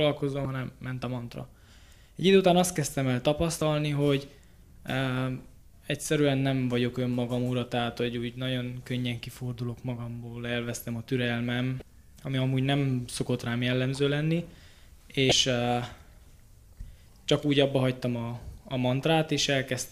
foglalkozom, hanem ment a mantra. Egy idő után azt kezdtem el tapasztalni, hogy e, egyszerűen nem vagyok önmagam ura, tehát hogy úgy nagyon könnyen kifordulok magamból, elvesztem a türelmem, ami amúgy nem szokott rám jellemző lenni, és e, csak úgy abba hagytam a a mantrát, és elkezdtem